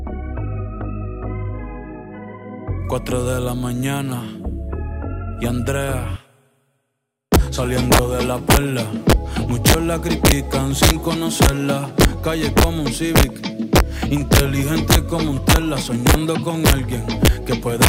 4 de la mañana y Andrea saliendo de la perla. Muchos la critican sin conocerla. Calle como un Civic, inteligente como un Tesla, soñando con alguien que pueda